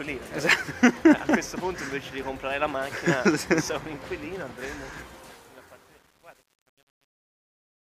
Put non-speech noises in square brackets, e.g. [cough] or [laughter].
Esatto. a questo punto invece di comprare la macchina, [laughs] se un inquilino andremo nell'appartamento. Guarda che abbiamo il McDonald's vicino,